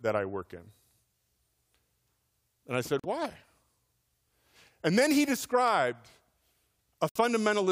that I work in. And I said, Why? And then he described a fundamentalist